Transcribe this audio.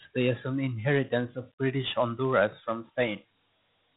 they assumed inheritance of British Honduras from Spain.